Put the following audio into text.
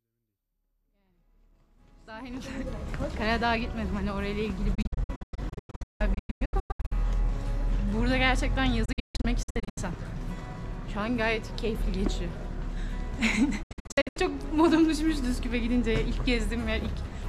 zemin değil. Yani. Daha henüz Karadağ'a gitmedim. Hani orayla ilgili bir temel bilgim yok ama burada gerçekten yazı geçirmek ister insan. Şu an gayet keyifli geçiyor. Şeyde çok modum düşmüş Düzküp'e gidince ilk gezdim yer, ilk